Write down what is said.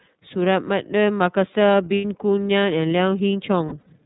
Ngan and Lien Hing Chow